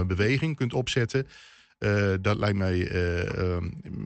beweging kunt opzetten. Eh, dat lijkt mij eh, ehm,